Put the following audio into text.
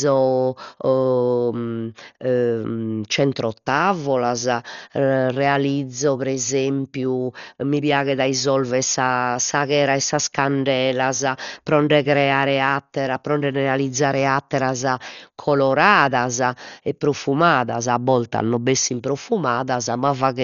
e centro tavolas e realizo pre esempiu, mi piaghet a isolver sa sa chera 'e sas candelas pro nde creare atteras, pro nde atteras coloradas e profumadas, a boltas non bessin profumadas, ma faghet